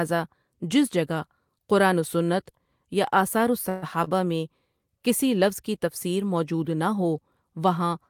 لہذا جس جگہ قرآن وسنت یا آثار صحا بہ میں کسی لفظ کی تفسیر موجود نہ ہو وہاں